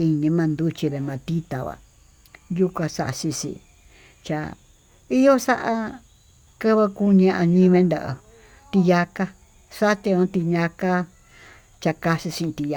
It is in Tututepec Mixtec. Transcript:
iñi manduchí de matitá va'a yukaxixi cha'a ihó xa'a kava'a kuña'a ndivee nda'a ti'yaka xanteo tinaká chakaxhi